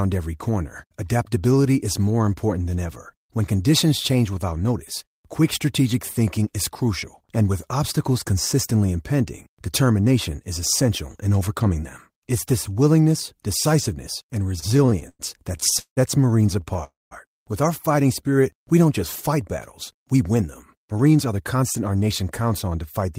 every corner, adaptability is more important than ever. When conditions change without notice, quick strategic thinking is crucial. And with obstacles consistently impending, determination is essential in overcoming them. It's this willingness, decisiveness, and resilience that sets Marines apart. With our fighting spirit, we don't just fight battles, we win them. Marines are the constant our nation counts on to fight the